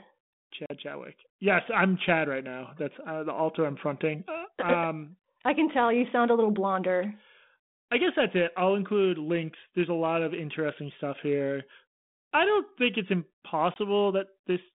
Chad Chadwick. Yes, I'm Chad right now. That's uh, the alter I'm fronting. Uh, um, I can tell you sound a little blonder. I guess that's it. I'll include links. There's a lot of interesting stuff here. I don't think it's impossible that this